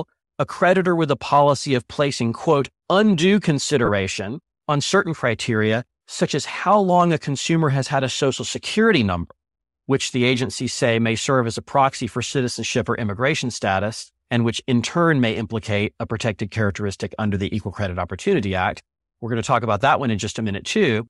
a creditor with a policy of placing, quote, undue consideration on certain criteria, such as how long a consumer has had a social security number, which the agencies say may serve as a proxy for citizenship or immigration status, and which in turn may implicate a protected characteristic under the Equal Credit Opportunity Act. We're going to talk about that one in just a minute, too.